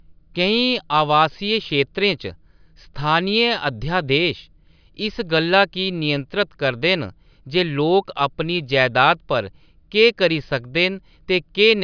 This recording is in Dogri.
केईं आवासीय क्षेत्रें च, स्थानी अध्यादेश इस गल्ल गी नियंत्रित करदे न जे लोक अपनी जैदाद पर केह्‌‌ करी सकदे न ते केह्‌‌